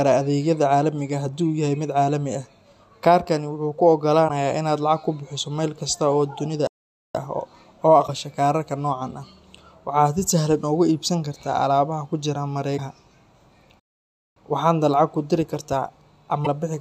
karaa adeegyada caalamiga ah haddii uu yahay mid caalami ah. Kaarkani wuxuu kuu oggolaanayaa inaad lacag ku bixiso meel kasta oo dunida ah oo aqbasha kaararka noocan ah. Waxaad si sahlan uga iibsan kartaa alaabaha ku jira mareegaha, waxaadna lacag ku diri kartaa ama kala bixi